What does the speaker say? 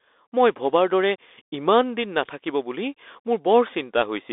মই ভবাৰ দৰে ইমান দিন নাথাকিব বুলি মোৰ বৰ চিন্তা হৈছিল